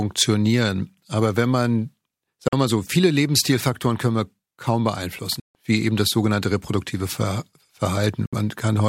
funktionieren. Aber wenn man, sagen wir mal so, viele Lebensstilfaktoren können wir kaum beeinflussen, wie eben das sogenannte reproduktive Ver Verhalten. Man kann